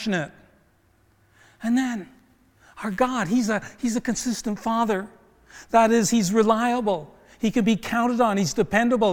And then, our God, he's a, he's a consistent Father. That is, He's reliable, He can be counted on, He's dependable,